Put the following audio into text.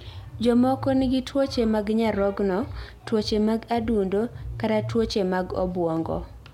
Jomoko nigi tuoche mag nyarogno, tuoche mag adundo kata tuoche mag obwongo.